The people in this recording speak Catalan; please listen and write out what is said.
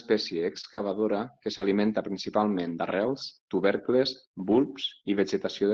espècie excavadora que s'alimenta principalment d'arrels, tubercles, bulbs i vegetació